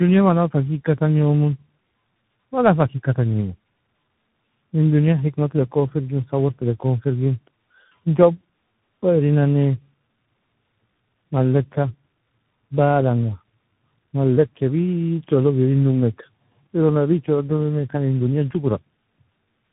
dunya wala fa kikka tagnimu, wala fa kikka tagnimu, in dunya hikma terkon firgi, sabor trekon firgin, jubba irin nanae maleka balnga malek ibichon log irin dumek, iron ibichon log dumimankan in dunya jugra.